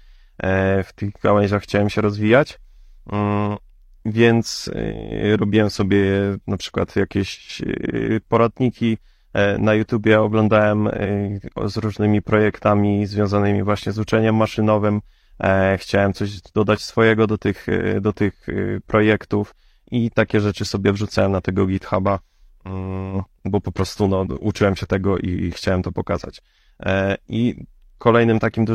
e, w tych gałęziach chciałem się rozwijać. Mm, więc e, robiłem sobie na przykład jakieś e, poradniki E, na YouTubie oglądałem e, z różnymi projektami związanymi właśnie z uczeniem maszynowym. E, chciałem coś dodać swojego do tych, do tych projektów i takie rzeczy sobie wrzucałem na tego GitHuba, mm, bo po prostu no, uczyłem się tego i chciałem to pokazać. I kolejnym takim